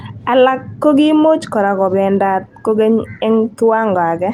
Alak kokiimuch kora kobendaat kokeny, eng kiwango age.